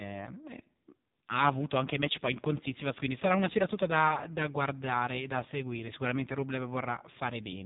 eh, eh ha avuto anche match point con Zizivas, quindi sarà una sfida tutta da, da guardare e da seguire. Sicuramente Rublev vorrà fare bene.